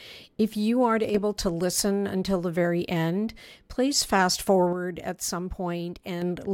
if you aren't able to listen until the very end, please fast forward at some point and